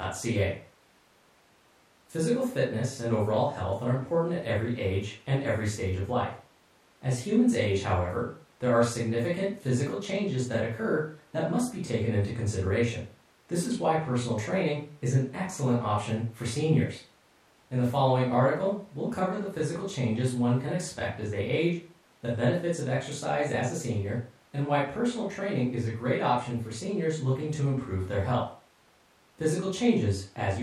Physical fitness and overall health are important at every age and every stage of life. As humans age, however, there are significant physical changes that occur that must be taken into consideration. This is why personal training is an excellent option for seniors. In the following article, we'll cover the physical changes one can expect as they age, the benefits of exercise as a senior, and why personal training is a great option for seniors looking to improve their health. Physical changes as